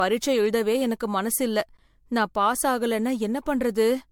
பரீட்சை எழுதவே எனக்கு மனசு இல்ல, நான் பாஸ் ஆகலன்னா என்ன பண்றது?